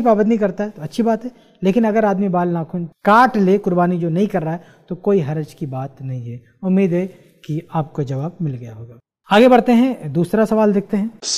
पाबंदी करता है तो अच्छी बात है लेकिन अगर आदमी बाल नाखून काट ले कुर्बानी जो नहीं कर रहा है तो कोई हर्ज की बात नहीं है उम्मीद है कि आपको जवाब मिल गया होगा आगे बढ़ते हैं दूसरा सवाल देखते हैं